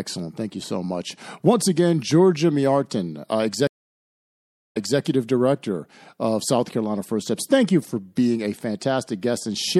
excellent. Thank you so much. Once again, Georgia Mjartan, uh, Executive Director of South Carolina First Steps, thank you for being a fantastic guest and